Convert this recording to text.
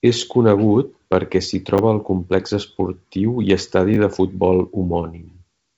És conegut perquè s'hi troba el complex esportiu i estadi de futbol homònim.